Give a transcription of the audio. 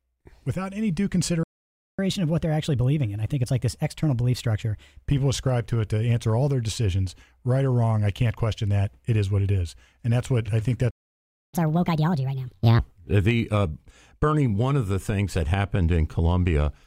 without any due consideration of what they're actually believing in. I think it's like this external belief structure. People ascribe to it to answer all their decisions, right or wrong. I can't question that. It is what it is. And that's what I think that's our woke ideology right now. Yeah. Uh, the uh, Bernie, one of the things that happened in Colombia